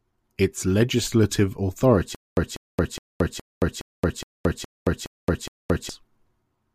Its legislative authority